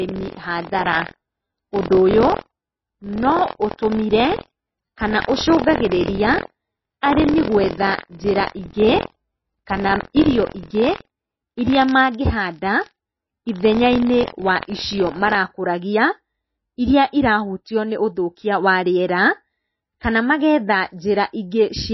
arĩmi hathara. Ũndũ ũyũ, no ũtũmire kana ũcũngagĩrĩria arĩmi gũetha njĩra ingĩ kana irio ingĩ iria mangĩhanda ithenya-inĩ wa icio marakũragia iria irahutio nĩ ũthũkia wa rĩera, kana magetha njĩra ingĩ cia